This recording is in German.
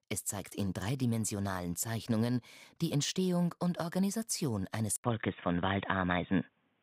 Es zeigt in dreidimensionalen Zeichnungen die Entstehung und Organisation eines Volkes von Waldameisen.